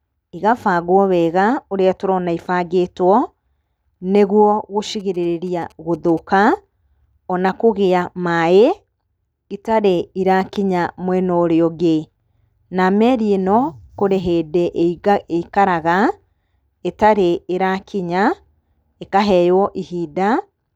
igabangwo wega ũrĩa tũrona ibangĩtwo, nĩguo gũcigirĩrĩria gũthũka, ona kũgĩa maĩ itarĩ irakinya mwena ũrĩa ũngĩ. Na meri ĩno, kũrĩ hĩndĩ ĩikaraga ĩtarĩ ĩrakinya, ĩkaheo ihinda,